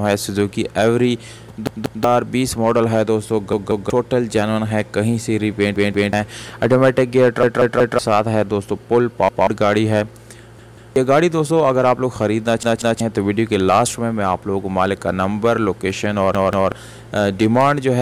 है Suzuki every 2020 model है दोस्तों गाड़ी टोटल जैन है कहीं से रिपेंट नहीं है ऑटोमेटिक गियर ट्रांसमिशन के साथ है दोस्तों पुल पावर्ड गाड़ी है ये गाड़ी दोस्तों अगर आप लोग ख़रीदना चाहते हैं तो वीडियो के लास्ट में मैं आप लोगों को मालिक का नंबर लोकेशन और इसका डिमांड जो है